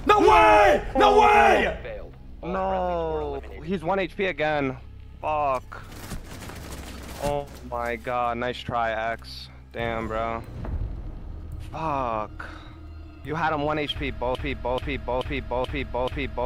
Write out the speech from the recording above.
No way! No oh. way! No. He's 1 HP again. Fuck. Oh my god. Nice try, X. Damn, bro. Fuck. You had him 1 HP both